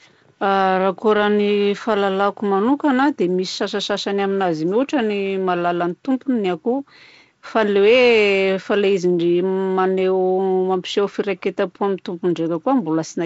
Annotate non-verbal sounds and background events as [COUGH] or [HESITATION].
A [HESITATION] raha kôran'ny fahalalako manokagna dia misy sasasasany aminazy io ohatran'ny mahalala tompony ny akoho. Fa ilay hoe [HESITATION] fa ilay izy ndry [HESITATION] maneho [HESITATION] mampiseho firaiketam-po amin'ny tompony ndraika koa mbola tsy